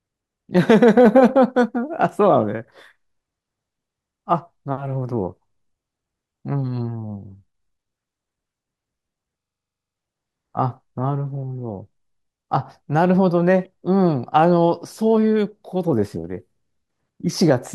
あ、そうなのね。あ、なるほど。うん。あ、なるほど。あ、なるほどね。うん。あの、そういうことですよね。意志が